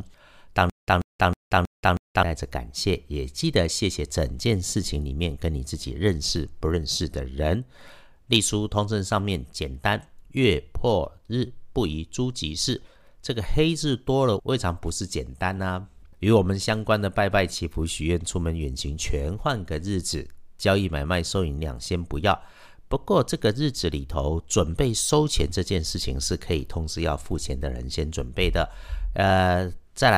当带着感谢，也记得谢谢整件事情里面跟你自己认识不认识的人。隶书通证上面，简单月破日不宜诸吉事，这个黑字多了，未尝不是简单呐。与我们相关的拜拜祈福许愿、出门远行，全换个日子。交易买卖收银两先不要。不过这个日子里头，准备收钱这件事情是可以通知要付钱的人先准备的。呃。再